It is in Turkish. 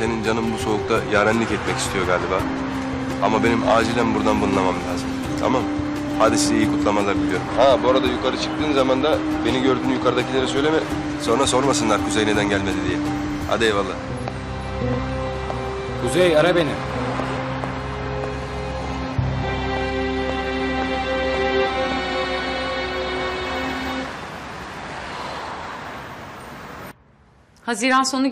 senin canın bu soğukta yarenlik etmek istiyor galiba. Ama benim acilen buradan bulunamam lazım. Tamam Hadi size iyi kutlamalar diliyorum. Ha bu arada yukarı çıktığın zaman da beni gördüğünü yukarıdakilere söyleme. Sonra sormasınlar Kuzey neden gelmedi diye. Hadi eyvallah. Kuzey ara beni. Haziran sonu